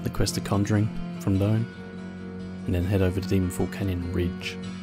the quest of Conjuring from Doan and then head over to Demonfall Canyon Ridge.